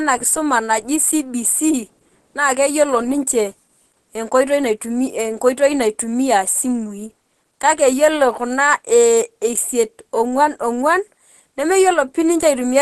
enakisuma naji cbc na keyiolo naitumie enkoitoi naitumia simui kake yiolo kuna e isiet onguan onguan nemeyiolo ninche aitumia